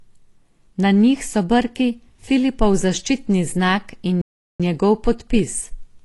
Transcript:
Na njih so brki, Filipov zaščitni znak, in njegov podpis.